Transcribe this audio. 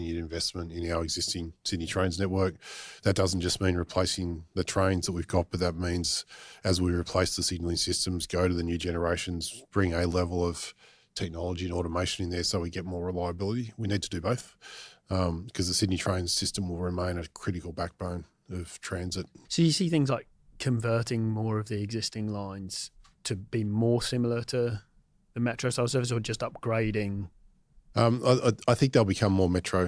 investment in our existing Sydney trains network. That doesn't just mean replacing the trains that we've got, but that means as we replace the signalling systems, go to the new generations, bring a level of technology and automation in there so we get more reliability. We need to do both because um, the Sydney trains system will remain a critical backbone of transit. So you see things like converting more of the existing lines to be more similar to the metro style service, or just upgrading. Um, I, I, think they'll become more metro-like.